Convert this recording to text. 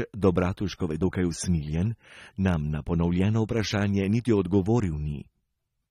do Bratuškove dokaj usmiljen, nam na ponovljeno vprašanje niti odgovoril ni.